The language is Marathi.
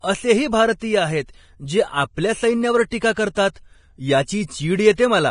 असेही भारतीय आहेत जे आपल्या सैन्यावर टीका करतात याची चीड येते मला.